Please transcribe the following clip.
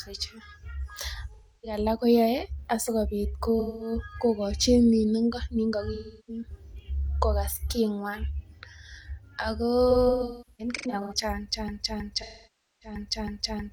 sikeswechin alak koyoe asikobit kokochi nin ngo nin kokiyochin kokas king'wan ako en Kenya ko chang